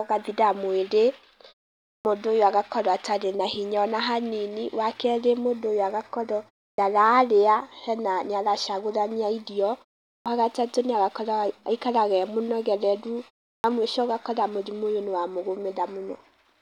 ũgathira mwĩrĩ, mũndũ ũyũ agakorwo atarĩ na hinya ona hanini, wakerĩ mũndũ ũyũ agakorwo ndararĩa, hena, nĩaracagũrania irio. Wagatatũ nĩarakora aĩkaraga ee mũnegereru, mũico ũgakora mũrimũ ũyũ nĩwamũgũmĩra mũno.